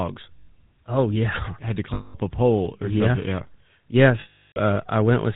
dogs. Oh yeah, had to climb up a pole or yeah. something. Yeah, yeah. uh, I went with